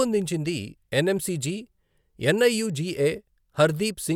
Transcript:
రూపొందించింది NMCG, NIUGA Hardeep